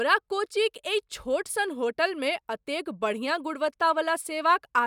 कोच्चिक एहि छोट सन होटलमे एतेक बढ़िया गुणवत्तावला सेवाक